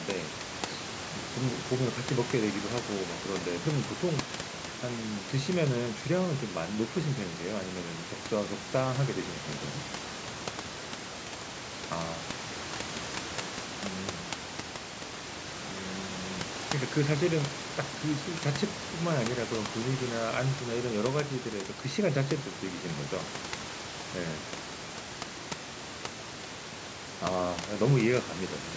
음, 그럼 뭐 보면 같이 먹게 되기도 하고 막 그런데 그러면 보통 한 드시면은 주량은 좀 많- 높으신 편이세요? 아니면은 적자 적당하게 드시는 편이세요? 아, 음. 음, 그러니까 그 사실은 딱 그 술 자체뿐만 아니라 그런 분위기나 안주나 이런 여러 가지들에도 그 시간 자체를 좀 즐기시는 거죠. 예. 아, 너무 이해가 갑니다, 사실.